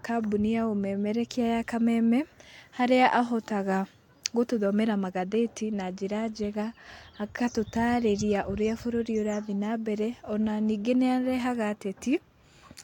kambũni ya ũmemerekia ya Kameme harĩa ahotaga gũtũthomera magathĩti na njĩra njega, agatũtarĩria ũrĩa bũrũri ũrathi na mbere ona ningĩ nĩarehaga ateti